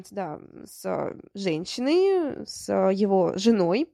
да, с женщиной, с его женой,